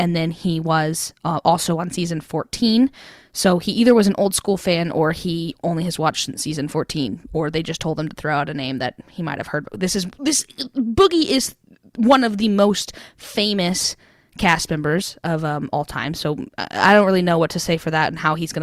and then he was uh, also on season 14. So, he either was an old school fan or he only has watched since season 14, or they just told him to throw out a name that he might have heard. This is this Boogie is one of the most famous cast members of um, all time. So uh, I don't really know what to say for that and how he's going